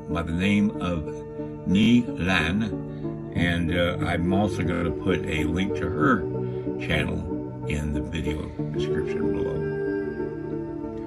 by the name of Mei Lan, and uh, I'm also going to put a link to her channel in the video description below.